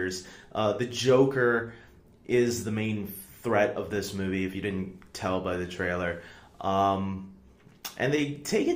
Uh, the Joker is the main threat of this movie, if you didn't tell by the trailer. Um, and they take it